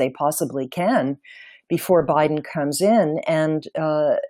they possibly can before Biden comes in, and uh,